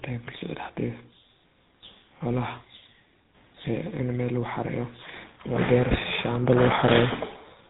utahay bulshada daxdeeda xoolaha in mel lagu xareyo ama ber shamba lagu xareeyo